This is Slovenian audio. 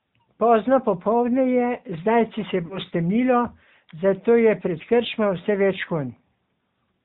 Pozno popoldne je, zdajci se stemnilo, zato je pred krčmo vse več konj.